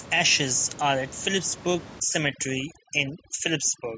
ashes are at Phillipsburg Cemetery in Phillipsburg.